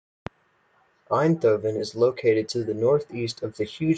Einthoven is located to the northeast of the huge